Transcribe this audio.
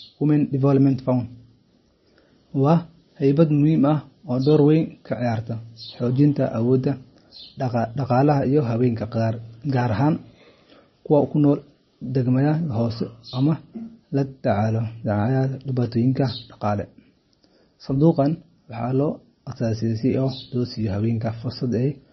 Women's Development Fund waa hay’ad muhiim ah oo door weyn ka ciyaarta xoojinta awoodda dhaqaalaha ee haweenka, gaar ahaan kuwa ku nool deegaanada hooseeya ama la daalaa dhacaya dhibaatooyin dhaqaale. Sanduuqan waxaa loo aasaasaa si loo siiyo haweenka fursad ay